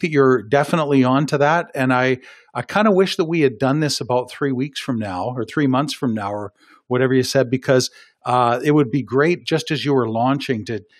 that you're definitely on to that. And I, I kind of wish that we had done this about three weeks from now or three months from now or whatever you said because uh, it would be great just as you were launching to